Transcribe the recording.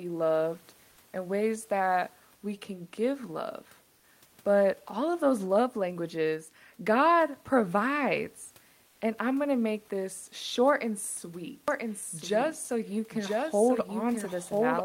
loved and ways that we can give love. But all of those love languages, God provides. And I'm going to make this short and sweet just so you can hold on to this analogy